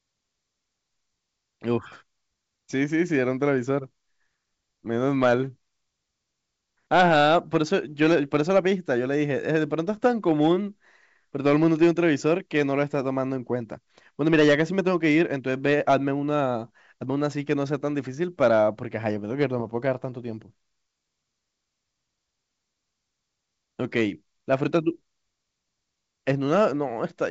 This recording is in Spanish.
Uf, sí, sí, sí, era un televisor. Menos mal. Ajá, por eso, yo le- por eso la pista, yo le dije, "Eh, de pronto es tan común, pero todo el mundo tiene un televisor que no lo está tomando en cuenta. Bueno, mira, ya casi me tengo que ir, entonces ve, hazme una, hazme una así que no sea tan difícil para, porque ajá, yo me tengo que ir, no me puedo quedar tanto tiempo. Ok, la fruta du- es una, no, está